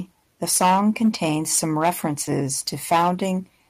the song contains some references to founding